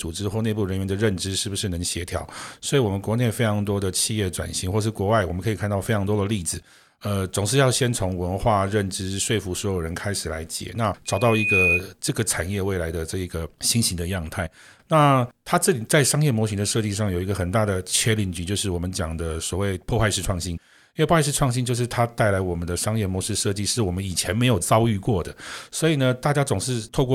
组织或内部人员的认知是不是能协调。所以，我们国内非常多的企业转型，或是国外，我们可以看到非常多的例子。呃，总是要先从文化认知说服所有人开始来解，那找到一个这个产业未来的这一个新型的样态。那它这里在商业模型的设计上有一个很大的 challenge，就是我们讲的所谓破坏式创新。因为破坏式创新就是它带来我们的商业模式设计是我们以前没有遭遇过的，所以呢，大家总是透过